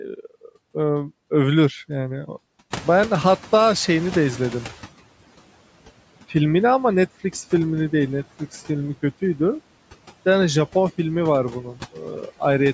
ö- övülür yani. Ben hatta şeyini de izledim. Filmini ama Netflix filmini değil. Netflix filmi kötüydü. Bir tane Japon filmi var bunun. Ee, ayrıyetten